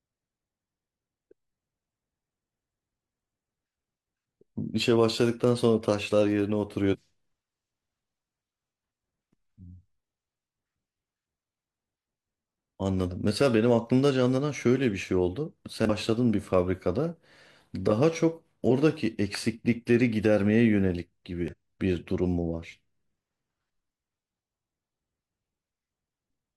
İşe başladıktan sonra taşlar yerine oturuyor Anladım. Mesela benim aklımda canlanan şöyle bir şey oldu. Sen başladın bir fabrikada daha çok oradaki eksiklikleri gidermeye yönelik gibi bir durum mu var?